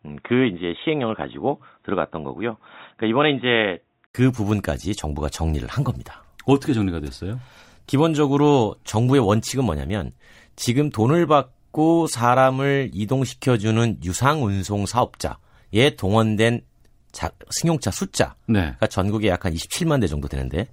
음, 그 이제 시행령을 가지고 들어갔던 거고요. 그러니까 이번에 이제 그 부분까지 정부가 정리를 한 겁니다. 어떻게 정리가 됐어요? 기본적으로 정부의 원칙은 뭐냐면 지금 돈을 받고 사람을 이동시켜주는 유상운송 사업자에 동원된 자, 승용차 숫자가 네. 그러니까 전국에 약 한 27만 대 정도 되는데